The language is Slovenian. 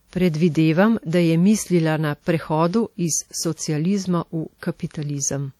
Predvidevam, da je mislila na prehodu iz socializma v kapitalizem.